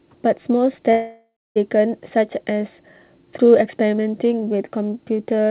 but small steps taken such as through experimenting with computer